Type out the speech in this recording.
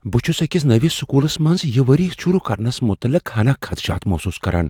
بہٕ چھس أکس نٔوس سکولس منٛز یہ ؤری شروٗع کرنس متعلق ہنا خدشات محسوٗس کران۔